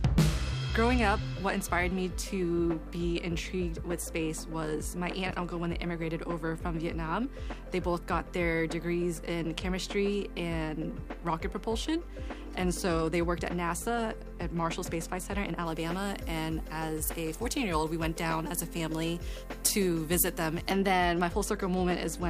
Growing up, what inspired me to be intrigued with space was my aunt and uncle when they immigrated over from Vietnam. They both got their degrees in chemistry and rocket propulsion. And so they worked at NASA at Marshall Space Flight Center in Alabama. And as a 14 year old, we went down as a family to visit them. And then my full circle moment is